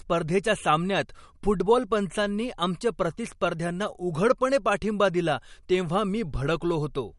स्पर्धेच्या सामन्यात फुटबॉल पंचांनी आमच्या प्रतिस्पर्ध्यांना उघडपणे पाठिंबा दिला तेव्हा मी भडकलो होतो.